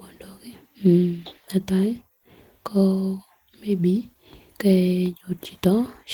chepkondok eh netai ko maybe konyor chito